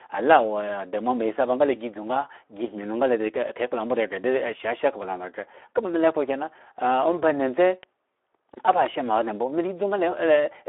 ala wo adamua ma asi aba nga le gi dzu nga gi hwimu lo nga le ka ekpla ŋha mbo do ghre dede shasha ka lo oranghre kaba me la ekpo kena ah omba dzedze aba ashe me awo odŋe mbo me la dzu nga me